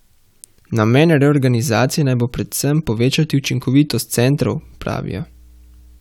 Namen reorganizacije naj bo predvsem povečati učinkovitost centrov, pravijo.